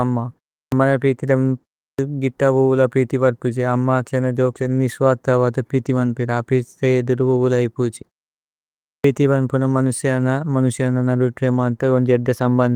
അമ്മ അമ്മന പ്രീഥി ദമുഥു। ഗിതവുവുല പ്രീഥി ബര്പുജി അമ്മ ഇന്ക്ലേന ജവ്കില। നിവിശ്വഥവഥ പ്രീഥി വന്ത്പേര ആപ്രീഥി। തയ്യദിരുവുവുല ഇപുജി പ്രീഥി വന്ത്പുന। മനുസേയന മനുസേയന നദുത്വേ മാഥഗോന। ജേദ്ദ സമ്ബന്ദന